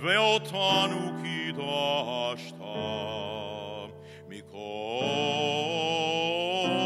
ואותנו